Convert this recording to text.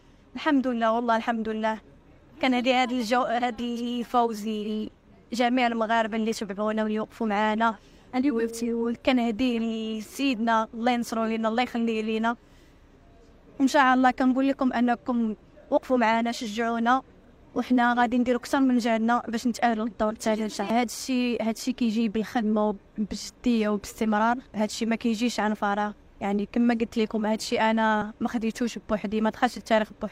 الحمد لله والله الحمد لله كان هذه هاد الجو هاد الفوز جميع المغاربه اللي تبعونا واللي وقفوا معانا كان هذه لسيدنا الله ينصرو لينا الله يخليه لينا ان شاء الله كنقول لكم انكم وقفوا معنا شجعونا وحنا غادي نديرو اكثر من جهدنا باش نتاهلوا للدور الثاني ان شاء الله هادشي هادشي كيجي بالخدمه وبجديه وباستمرار هادشي ما كيجيش عن فراغ يعني كما قلت لكم هادشي انا ما خديتوش بوحدي ما دخلش التاريخ